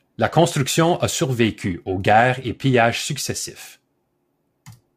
La construction a survécu aux guerres et pillages successifs.